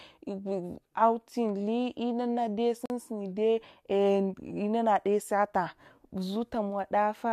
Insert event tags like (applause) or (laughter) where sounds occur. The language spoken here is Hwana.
mogitamowali shopping, (unintelligible) magi inanaɗe sata zutamow daffa